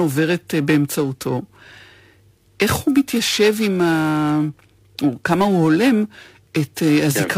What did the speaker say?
עוברת באמצעותו, איך הוא מתיישב עם ה... או כמה הוא הולם את כן. הזיכרון